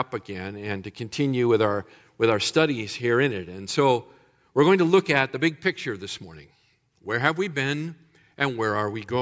up again and to continue with our, with our studies here in it. And so we're going to look at the big picture this morning. Where have we been? and where are we